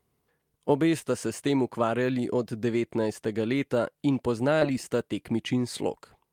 Obe sta se s tem ukvarjali od devetnajstega leta in poznali sta tekmičin slog.